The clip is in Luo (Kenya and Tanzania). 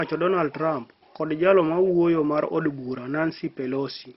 owacho Donald Trump kod jalo mawuoyo mar od bura Nancy Pelosi